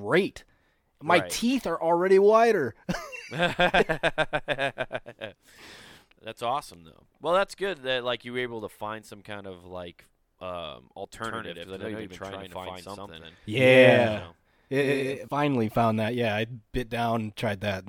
great. My right. teeth are already wider that's awesome though. Well, that's good that like you were able to find some kind of like um, alternative because I know you've been trying to find something. Yeah. So. It, it finally found that. Yeah, I bit down, and tried that,